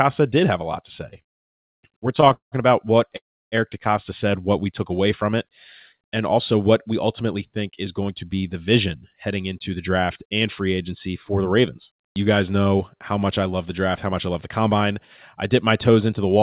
DeCosta did have a lot to say. We're talking about what Eric DeCosta said, what we took away from it, and also what we ultimately think is going to be the vision heading into the draft and free agency for the Ravens. You guys know how much I love the draft, how much I love the combine. I dip my toes into the